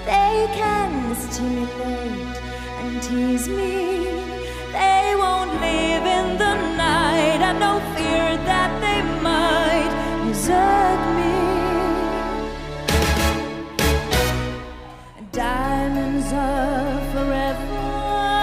They can stimulate and tease me. They won't leave in the night. I've no fear that they might desert me. Diamonds are.